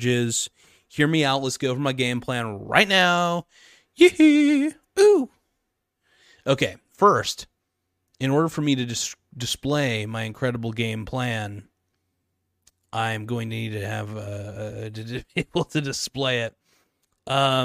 brokerages. Hear me out. Let's go over my game plan right now. Yee Ooh. Okay, first, in order for me to dis- display my incredible game plan, I'm going to need to have uh, uh, uh to be able to display it. Um,